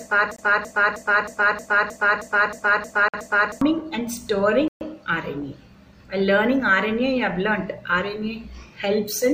forming and storing RNA. By learning RNA, you have learnt RNA helps in